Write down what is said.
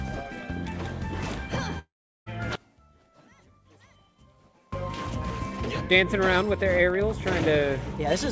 dancing around with their aerials, trying to yeah, this is